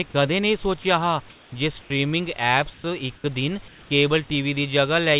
कदें नेईं सोचेआ हा जे स्ट्रीमिंग ऐपां इक दिन केबल टीवी दी जगह लेई